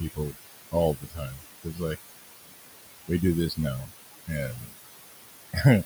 people. All the time. Because, like, we do this now, and I